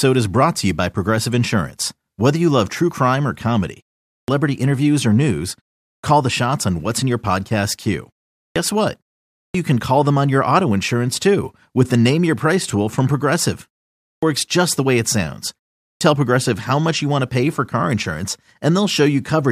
is brought to you by Progressive Insurance. Whether you love true crime or comedy, celebrity interviews or news, call the shots on what's in your podcast queue. guess what? you can call them on your auto insurance too with the Name Your Price tool from Progressive. works just the way it sounds. tell Progressive how much you want to pay for car insurance, and they'll show you coverage